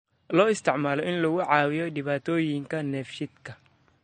Loo isticmaalo in lagu caawiyo dhibaatooyinka dheefshiidka.